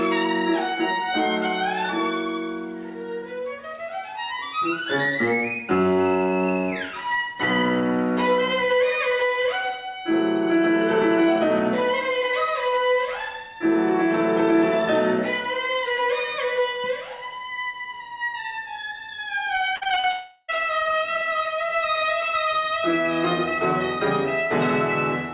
Música